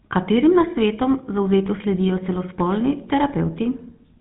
Katerim nasvetom zavzeto sledijo celo spolni terapevti?